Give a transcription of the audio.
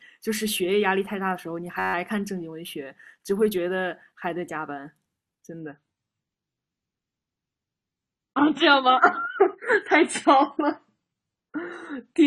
就是学业压力太大的时候，你还看正经文学，只会觉得还在加班，真的。啊，这样吗？太巧了，天